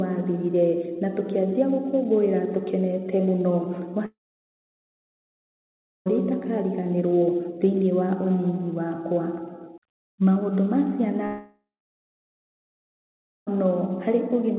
wathirire na tũkianjia gũkũngũĩra tũkenete mũno. Waarĩ ũrĩa itakariganĩrwo thiinĩ wa ũnini wakwa. Maũndũ ma ciana mũno harĩ ũgima